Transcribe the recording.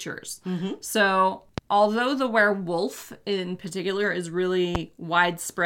creatures. Mm-hmm. So, although the werewolf in particular is really widespread